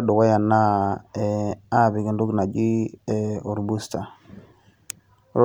edukuya naa eh apik etoki naji eh orbusta ore